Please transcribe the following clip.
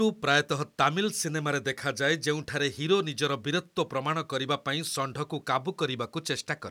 ପ୍ରାୟତଃ ତାମିଲ୍ ସିନେମାରେ ଦେଖାଯାଏ ଯେଉଁଠାରେ ହିରୋ ନିଜର ବୀରତ୍ୱ ପ୍ରମାଣ କରିବାପାଇଁ ଷଣ୍ଢକୁ କାବୁ କରିବାକୁ ଚେଷ୍ଟା